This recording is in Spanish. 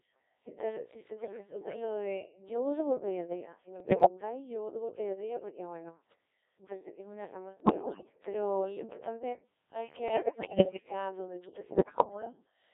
si, te, re- si se te resulta lo de... Yo voto por pediatría, si me preguntáis, yo voto por pediatría porque, bueno, me parece que es una rama súper bonita. Pero lo importante, ¿sabes qué, Ara? Que sea donde tú te sientas cómoda